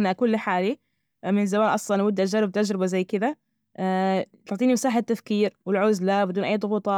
إنى أكون لحالي من زمان أصلا ودي أجرب تجربة زي كده، تعطيني مساحة تفكير والعزلة بدون أي ضغوطات،